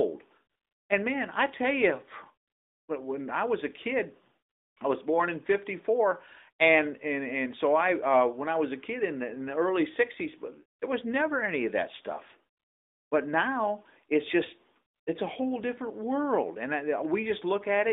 old. And man, I tell you when I was a kid, I was born in 54 and and and so I uh, when I was a kid in the in the early 60s, there was never any of that stuff. But now it's just it's a whole different world, and we just look at it.